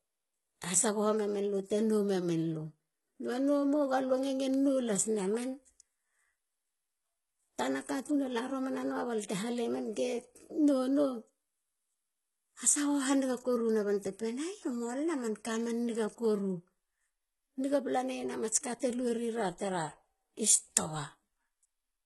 hasagomo te nou memuen alu. lue nou mo galue nge ngen nou lasemen. tana katun na la nama romana balte halemen. ge nou no. hasago hanigantuan nuen. bante pee no. banei te pena no. ay. mualen a manka man niga koru. Niga balan na mats ka te lue ri ra i stoa.